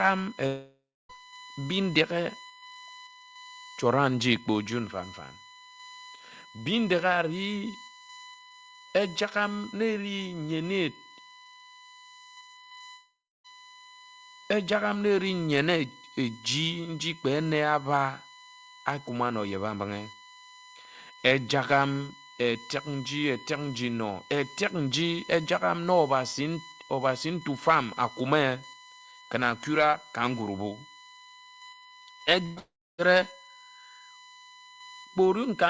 bindeghe nchora nji kppe oji en fań fań Bindeghe ari Ejagham na eri nyene ejagham na éreh nyene eji nji kpe ene abā a kuma na ogyebambinghi ejagham etek nji etek nji nno etek nji Ejagham na obhasi ntufam akume ken akura ka nkurubu ejagham ejire kpe orún ka